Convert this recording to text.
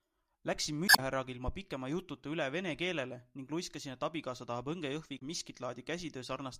Läksin müüjahärraga ilma pikema jututa üle vene keelele ning luiskasin, et abikaasa tahab õngejõhviga miskit laadi käsitöösarnast